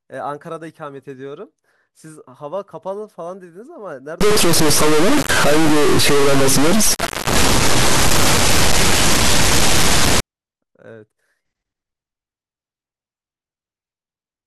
e, Ankara'da ikamet ediyorum. Siz hava kapalı falan dediniz ama nerede oturuyorsunuz tam olarak? Hangi şehirden bahsediyoruz? Evet.